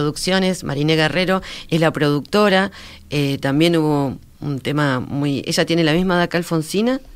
Producciones, Marine Guerrero es la productora, eh, también hubo un tema muy, ella tiene la misma edad que Alfonsina,